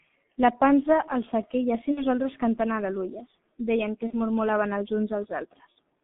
«La pansa al sequer i ací nosaltres cantant al·leluies!», deien que mormolaven els uns als altres.